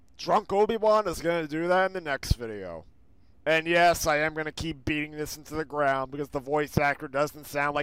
Drunk Obi-Wan is going to do that in the next video. And yes, I am going to keep beating this into the ground because the voice actor doesn't sound